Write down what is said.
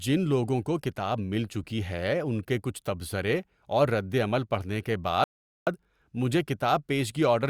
جن لوگوں کو کتاب مل چکی ہے ان کے کچھ تبصرے اور ردعمل پڑھنے کے بعد مجھے کتاب پیشگی آرڈر